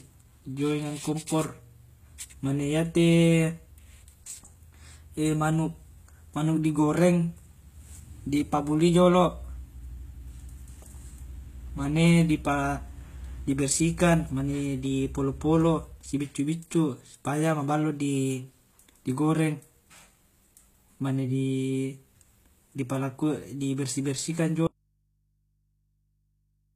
jio enang kompor mane yate manuk-manuk di goreng dipabuli jolo mane di bersihkan mane di polo polo si beccu beccu supaya maballo di goreng, mane palakoi di bersih-bersihkan jolo',